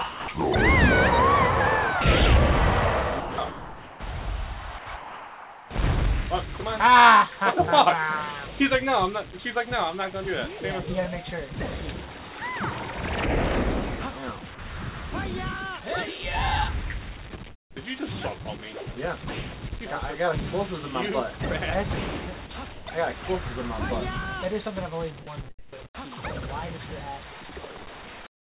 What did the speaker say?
Oh, ah, what the fuck? He's like, no, I'm not. She's like, no, I'm not gonna do that. Same yeah, you gotta make sure. Did you just sock on me? Yeah. Got, I got explosives in my you butt. That's, I got explosives in my butt. That is something I've always wondered with people. Why does your ass explode?